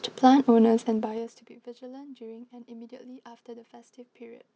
plant owners and buyers to be vigilant during and immediately after the festive period